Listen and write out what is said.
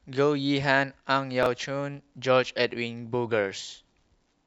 Goh Yihan Ang Yau Choon George Edwin Bogaars